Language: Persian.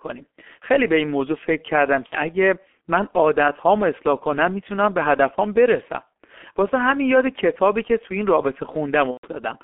کنیم خیلی به این موضوع فکر کردم که اگه من عادت اصلاح کنم میتونم به هدفهام برسم واسه همین یاد کتابی که تو این رابطه خوندم افتادم